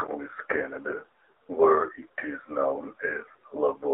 with Canada, where it is known as Labour